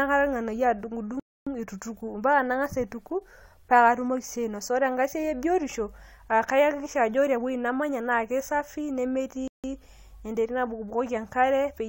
aikata irnganayio adungdung itu aituku ,mpaka nangas aituku paa katumoki si ainosa. ore enkae siai ebiotisho ,kayakikisha ajo ore ewuei namanya naa keisafi nemetii enterit nabukbukoki enkare